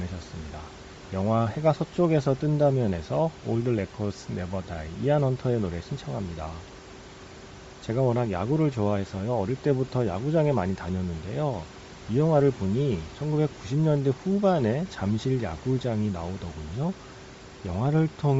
보내셨습니다. 영화 해가 서쪽에서 뜬다면에서 올드 레코스 네버다이 이안 헌터의 노래 신청합니다. 제가 워낙 야구를 좋아해서요. 어릴 때부터 야구장에 많이 다녔는데요. 이 영화를 보니 1990년대 후반에 잠실 야구장이 나오더군요. 영화를